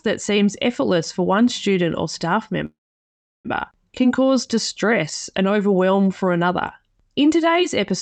that seems effortless for one student or staff member can cause distress and overwhelm for another. In today's